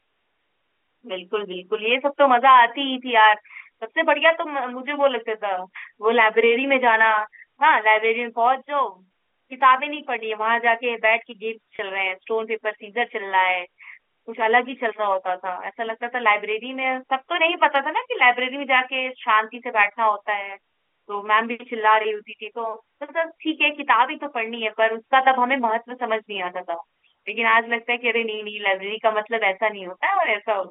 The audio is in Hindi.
बिल्कुल बिल्कुल ये सब तो मजा आती ही थी यार सबसे बढ़िया तो म- मुझे वो लगता था वो लाइब्रेरी में जाना हाँ लाइब्रेरी में पहुंच जाओ किताबें नहीं पढ़नी है वहां जाके बैठ के गेम्स चल रहे हैं स्टोन पेपर सीजर चल रहा है कुछ अलग ही चल रहा होता था ऐसा लगता था लाइब्रेरी में तब तो नहीं पता था ना कि लाइब्रेरी में जाके शांति से बैठना होता है तो मैम भी चिल्ला रही होती थी तो मतलब ठीक है किताब ही तो पढ़नी है पर उसका तब हमें महत्व समझ नहीं आता था लेकिन आज लगता है कि अरे नहीं नहीं लाइब्रेरी का मतलब ऐसा नहीं होता है और ऐसा होता